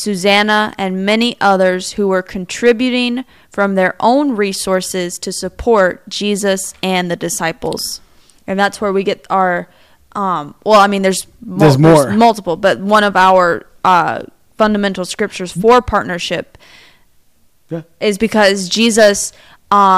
Susanna, and many others who were contributing from their own resources to support Jesus and the disciples. And that's where we get our, um, well, I mean, there's, mul- there's, there's, multiple, but one of our uh, fundamental scriptures mm-hmm. for partnership yeah. is because Jesus um,